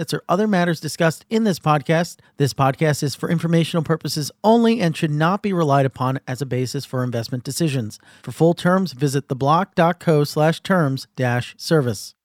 or other matters discussed in this podcast. This podcast is for informational purposes only and should not be relied upon as a basis for investment decisions. For full terms, visit theblock.co slash terms dash service.